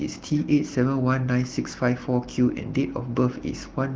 IS T eight seven one nine six five four Q and Date of birth IS one